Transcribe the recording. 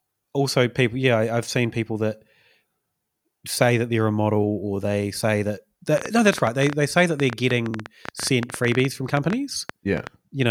also people yeah, I've seen people that say that they're a model or they say that that, no, that's right. They they say that they're getting sent freebies from companies. Yeah. You know,